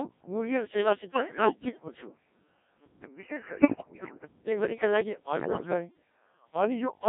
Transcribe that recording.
Courier सेवासित राँकिएको छु। मैले विशेष गरी द्रुत डेलिभरीका लागि अनुरोध गरेँ, अनि यो